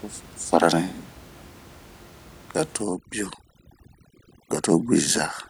farani, gatobio ,gatobwiza